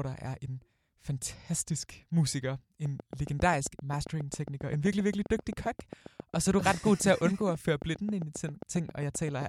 Hårder er en fantastisk musiker, en legendarisk mastering-tekniker, en virkelig, virkelig dygtig kok, og så er du ret god til at undgå at føre blitten ind i ting, og jeg taler af